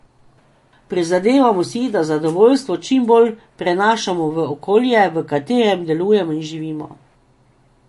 Prizadevamo si, da zadovoljstvo čim bolj prenašamo v okolje, v katerem delujemo in živimo.